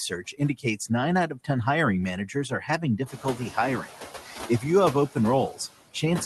research indicates 9 out of 10 hiring managers are having difficulty hiring. If you have open roles, chances